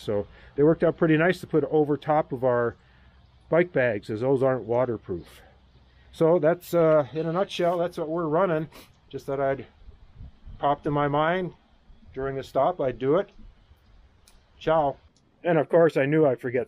So they worked out pretty nice to put over top of our bike bags as those aren't waterproof. So that's, uh, in a nutshell, that's what we're running just that I'd popped in my mind during the stop, I'd do it. Ciao. And of course, I knew I'd forget